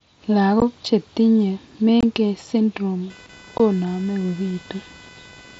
Lagok chetinye Menkes syndrome koname ko bitu